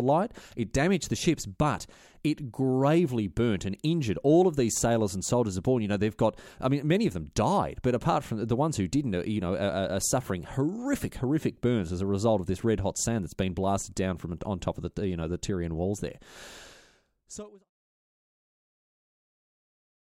alight, it damaged the ships, but it gravely burnt and injured all of these sailors and soldiers aboard. You know, they've got, I mean, many of them died, but apart from the ones who didn't, uh, you know, are, uh, uh, are suffering horrific, horrific burns as a result of this red hot sand that's been blasted down from on top of the, you know, the Tyrian walls there. So it was, I tell you this, it was a spirited defence